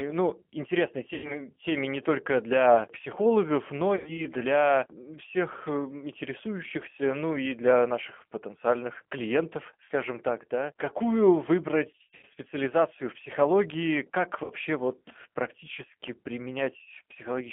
ну, интересной теме, теме не только для психологов, но для всех э, интересующихся, ну и для наших потенциальных клиентов, скажем так, да. Какую выбрать специализацию в психологии, как вообще вот практически применять психологические